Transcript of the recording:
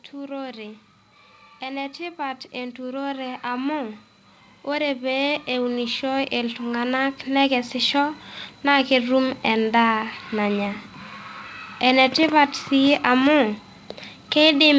Enturore , enetipat enturore amu ore pee eunisho iltung`anak nekesisho naa ketum en`daa nanya. enetipat sii amu keidim